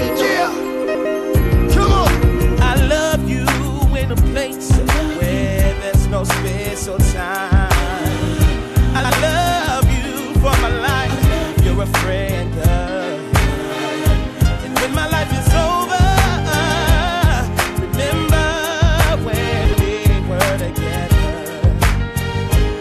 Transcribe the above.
you. Yeah!